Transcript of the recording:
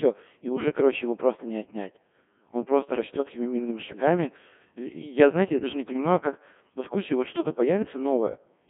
все. И уже, короче, его просто не отнять. Он просто растет семимильными шагами. шагами я, знаете, я даже не понимаю, как... Вот в курсе, вот что-то появится новое,